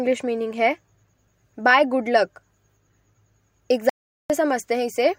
English meaning है by good luck example से समझते हैं इसे